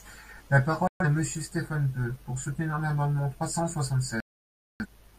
La parole à Monsieur Stéphane Peu, pour soutenir l’amendement numéro trois cent soixante-seize.